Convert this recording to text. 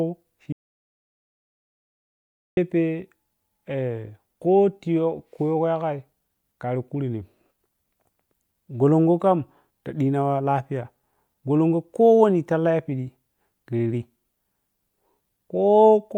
gefe eh ko tiyo, kuyuvka yagao kari kureni golongo kanta dina ka lafiya, golongo kowani talla yapidi ti wori ko